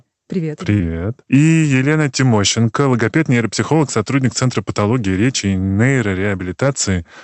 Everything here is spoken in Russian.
Привет. Привет. И Елена Тимощенко, логопед, нейропсихолог, сотрудник Центра патологии речи и нейрореабилитации,